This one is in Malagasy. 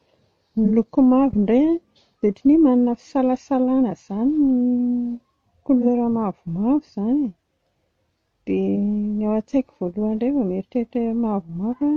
Ny loko mavo indray dia ohatran'ny hoe manana fisalasalana izany ny couleur mavomavo izany e, dia ny ao an-tsaiko voalohany indray vao mieritreritra mavomavo aho